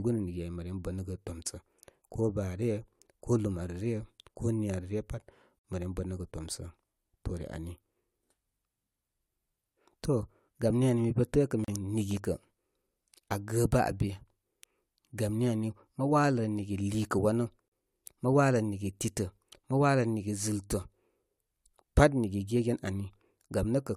yugunu nigi áy, mə ren bənə gə tomsə, ko baa ryə ikolumare ryə ko niya rə ryə pat mə ren bə nəgə timsə. Toore ani. To gam ni ani, mi pə təə min nigi kə, aa gə bə aa be. Gam, niani, mə walə nigi liikə wanə, mə walə nigi titə, mə walə nigi zúltə. Pat nigi gegen ani. Gam nə kə